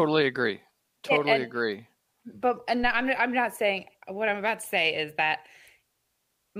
totally agree totally and, agree but and I'm I'm not saying what I'm about to say is that